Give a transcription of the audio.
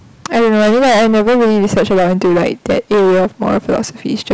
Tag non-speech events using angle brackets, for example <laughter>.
<noise> I don't know I mean I I never really research a lot into like that area of moral philosophy it's